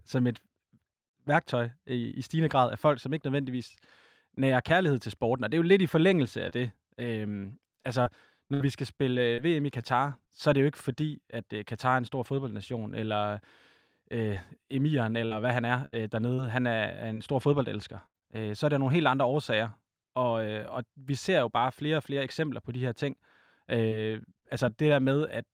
som et værktøj i, i stigende grad af folk, som ikke nødvendigvis nærer kærlighed til sporten, og det er jo lidt i forlængelse af det. Øhm, altså, når vi skal spille øh, VM i Katar, så er det jo ikke fordi, at øh, Katar er en stor fodboldnation, eller øh, emiren, eller hvad han er øh, dernede, han er, er en stor fodboldelsker. Øh, så er der nogle helt andre årsager, og, øh, og vi ser jo bare flere og flere eksempler på de her ting. Øh, altså det der med, at